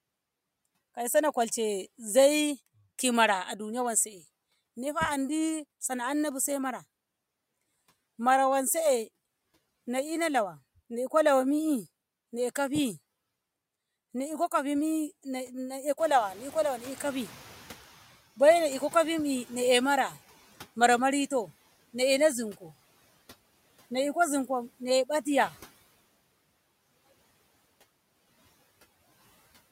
Kauso nakolshe zai ki mara duniya wanse ne'efa andi sana'anno bu sai mara, mara wanse le'ino lawa e'iko lawa mi'i na e'kafi, e' iko kafimi na iko lawa in iko kafi, bolo in iko kafimmi na'e mara, mara marito na'eno zunko na iko zinko ne'o inbatiya na- na- naa iko batti yam